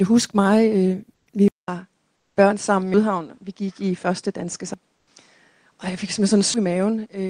du huske mig? Øh, vi var børn sammen Godhavn. Vi gik i første danske sammen. Og jeg fik simpelthen sådan en sug i maven. Øh,